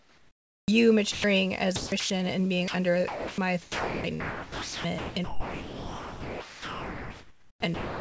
you maturing as a Christian and being under my authority right now to submit in what I think is appropriate for you to wear and not